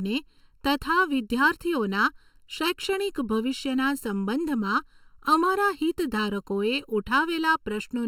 તથા વિદ્યાર્થીઓના શૈક્ષણિક ભવિષ્યના સંબંધમાં અમારા હિતધારકોએ ઊઠાવેલા પ્રશ્રોને